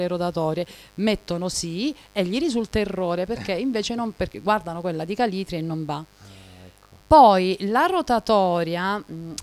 rotatorie, mettono sì e gli risulta errore perché eh. invece non perché guardano quella di Calitri e non va. Ah, ecco. Poi la rotatoria, mm,